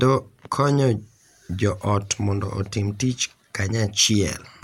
konyo jo ot mondo otim tich kanyachiel .